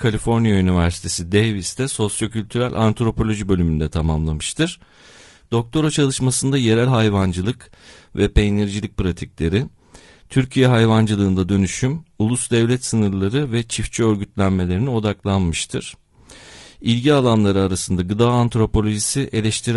Kaliforniya Üniversitesi Davis'te sosyokültürel antropoloji bölümünde tamamlamıştır. Doktora çalışmasında yerel hayvancılık, ve peynircilik pratikleri, Türkiye hayvancılığında dönüşüm, ulus devlet sınırları ve çiftçi örgütlenmelerine odaklanmıştır. İlgi alanları arasında gıda antropolojisi, eleştirel,